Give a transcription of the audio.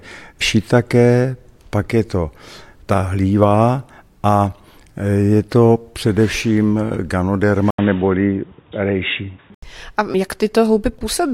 šitaké, pak je to ta hlívá a e, je to především ganoderma neboli rejší. A jak tyto houby působí?